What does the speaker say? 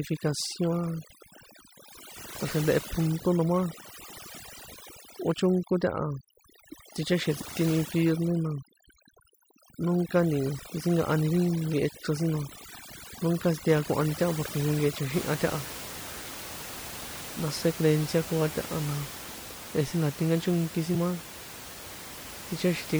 calificación a, tsꞌaxrendehe punto no ma, ó chónkó taha, ticháxi̱n tsꞌiteni firme na, nunca nti tsꞌitsinkahani ri nkehe chro sin na, nunca tsiteakohñani taha porque nko nkehe chaxiha taha, ndáse creencia koa taha na jehe sin na tinkachónki sin, ma ticháxi̱n tinka